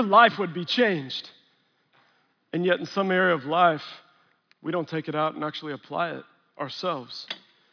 life would be changed. And yet, in some area of life, we don't take it out and actually apply it ourselves.